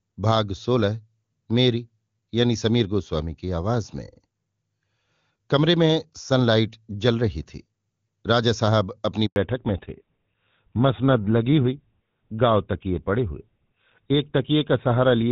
भाग सोलह मेरी यानी समीर गोस्वामी की आवाज में कमरे में सनलाइट जल रही थी राजा साहब अपनी बैठक में थे मसनद लगी हुई गांव तकिए पड़े हुए एक तकिए का सहारा लिए